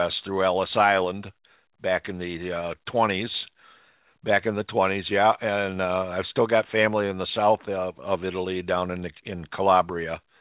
through Ellis Island back in the uh, 20s. Back in the 20s, yeah, and uh, I've still got family in the south of, of Italy, down in the, in Calabria.